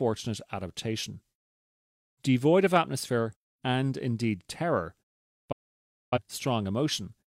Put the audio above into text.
unfortunate adaptation. Devoid of atmosphere and indeed terror, by strong emotion,